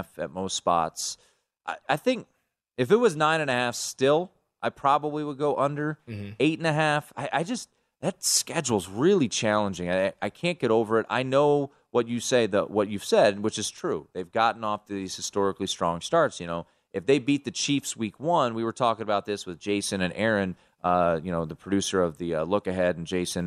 at most spots. I, I, think if it was nine and a half still, I probably would go under. Mm-hmm. Eight and a half, I, I, just, that schedule's really challenging. I, I can't get over it. I know what you say, the, what you've said, which is true. They've gotten off these historically strong starts, you know if they beat the Chiefs week one, we were talking about this with Jason and Aaron, uh, you know, the producer of the uh, look ahead, and Jason